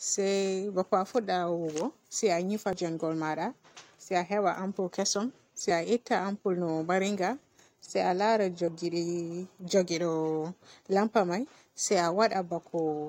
se bako a fudda huuwoogo se a yiifa jamgol maada se a heba ampol kesom se a itta ampol no baaringa se a laara juggiri jugiruwoo lampa me se a waada bako